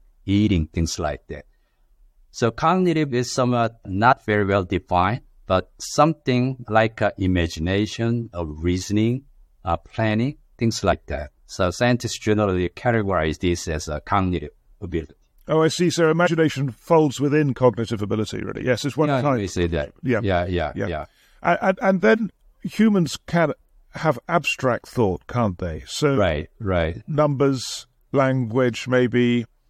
eating, things like that. So cognitive is somewhat not very well defined, but something like uh, imagination, uh, reasoning, uh, planning, things like that. So scientists generally categorize this as a cognitive ability. Oh, I see. So imagination folds within cognitive ability, really. Yes, it's one yeah, kind. Say that. Yeah, yeah, yeah, yeah. yeah. And, and then humans can have abstract thought, can't they? So right, right. Numbers, language, maybe.